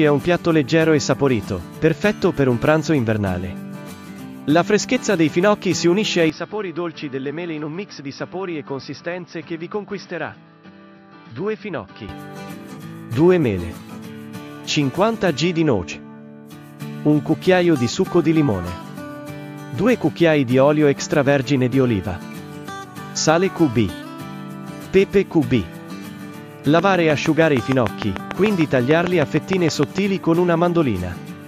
è un piatto leggero e saporito, perfetto per un pranzo invernale. La freschezza dei finocchi si unisce ai sapori dolci delle mele in un mix di sapori e consistenze che vi conquisterà. 2 finocchi. 2 mele. 50 g di noci. Un cucchiaio di succo di limone. 2 cucchiai di olio extravergine di oliva. Sale QB. Pepe QB. Lavare e asciugare i finocchi, quindi tagliarli a fettine sottili con una mandolina.